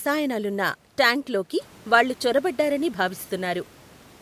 రసాయనాలున్న tank లోకి వాళ్ళు చొరబడ్డారని భావిస్తున్నారు.